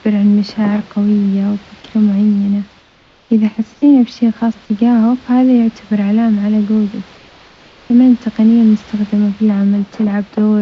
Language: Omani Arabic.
عن مشاعر قوية وفكرة معينة، إذا حسينا بشي خاص تجاهه فهذا يعتبر علامة على جودته، كمان التقنية المستخدمة في العمل تلعب دور